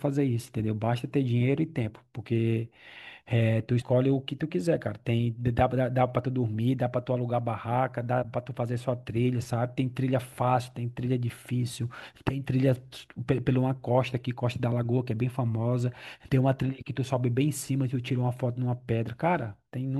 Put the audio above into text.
fazer isso, entendeu? Basta ter dinheiro e tempo, porque eh, tu escolhe o que tu quiser, cara. Tem, dá, dá, dá para tu dormir, dá para tu alugar barraca, dá para tu fazer sua trilha, sabe? Tem trilha fácil, tem trilha difícil, tem trilha pe- pela uma costa aqui, Costa da Lagoa, que é bem famosa. Tem uma trilha que tu sobe bem em cima, tu tira uma foto numa pedra. Cara, tem